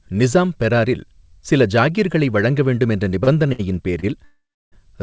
நிசாம், பெராரில் சில ஜாகிர்களை வழங்க வேண்டும் என்ற நிபந்தனையின் பேரில்